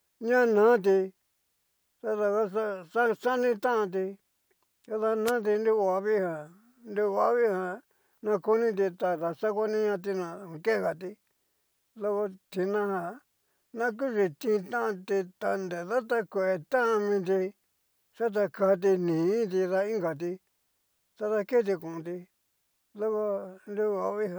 ña nati tadanguan xanitanti tada nati nohuavii jan nrohuavii jan na koniti ta ni daxakua ni ña tina okegati doko tina doko tinajan na kuxhi tintanti ta nre datakuetanmiti xatakati nii iinti da iinka ti tada keti konti do nruhuavii